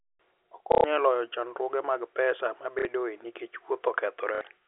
Okonyo e loyo chandruok mag pesa mabedoe nikech wuoth okethore.